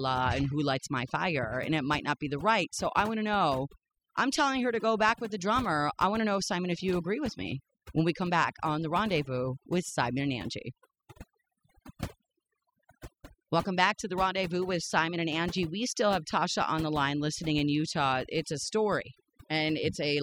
la and who lights my fire, and it might not be the right. So I want to know I'm telling her to go back with the drummer. I want to know, Simon, if you agree with me when we come back on The Rendezvous with Simon and Angie. Welcome back to The Rendezvous with Simon and Angie. We still have Tasha on the line listening in Utah. It's a story and it's a